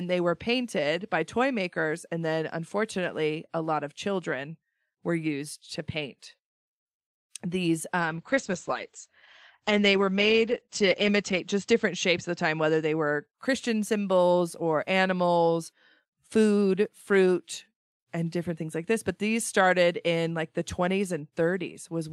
they were painted by toy makers. And then unfortunately, a lot of children were used to paint these um, Christmas lights. And they were made to imitate just different shapes at the time, whether they were Christian symbols or animals, food, fruit, and different things like this. But these started in like the 20s and 30s was